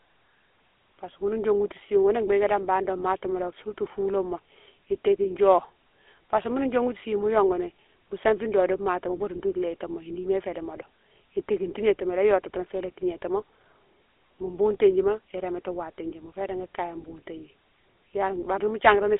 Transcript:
parce que ghoune diongoutou sighoune ghounné bigué dane bane domatoma lé surtout fouloma itékine yo parce que ghoune diongoutou sighoune mo yongouni mo safi dode matima wou bodone toudou lé ilitimo, inima fédi modo, itékine tignatimo ila yotatimo fo ila tignatimo mo boutindjima irémati watindjima mo fé réki kaye boutindji yalé bi, bari nimo thiagrani